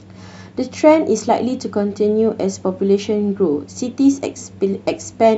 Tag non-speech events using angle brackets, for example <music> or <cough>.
the trend is likely to continue as population grow cities <unintelligible> expand